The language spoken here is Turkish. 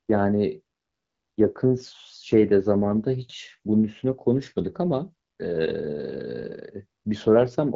Yani yakın şeyde zamanda hiç bunun üstüne konuşmadık ama eee, bir sorarsam